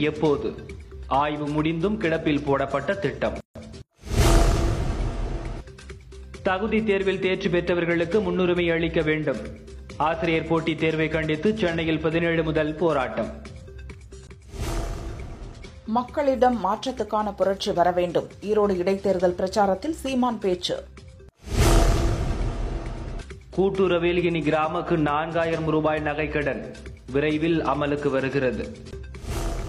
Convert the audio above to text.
எப்போது ஆய்வு முடிந்தும் கிடப்பில் போடப்பட்ட திட்டம் தகுதி தேர்வில் தேர்ச்சி பெற்றவர்களுக்கு முன்னுரிமை அளிக்க வேண்டும் ஆசிரியர் போட்டி தேர்வை கண்டித்து சென்னையில் பதினேழு முதல் போராட்டம் மக்களிடம் மாற்றத்துக்கான புரட்சி வர வேண்டும் ஈரோடு இடைத்தேர்தல் பிரச்சாரத்தில் சீமான் பேச்சு கூட்டுறவில் இனி கிராமக்கு நான்காயிரம் ரூபாய் நகைக்கடன் விரைவில் அமலுக்கு வருகிறது